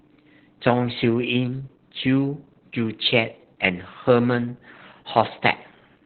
Chong Siew Ying Chew Joo Chiat and Herman Hochstadt